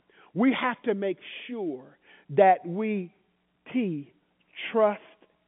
we have to make sure that we T trust